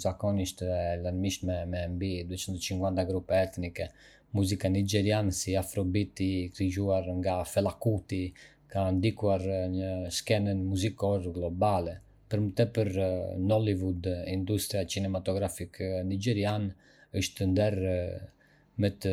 jashtëzakonisht e larmishme, me mbi duecentocinquanta grupe etnike. Muzika nigeriane, si afrobeat-i i krijuar nga Fela Kuti, ka ndikuar në skenën muzikore globale. Për më tepër, Nollywood, industria kinematografike nigeriane, është ndër më të